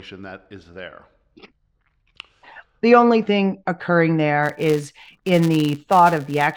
that is there? The only thing occurring there is in the thought of the